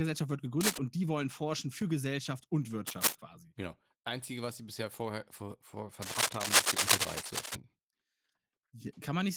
Gesellschaft wird gegründet und die wollen forschen für Gesellschaft und Wirtschaft quasi. Genau. Einzige, was sie bisher vorher vor, vor, verbracht haben, ist die MP3 zu erfinden. Kann man nicht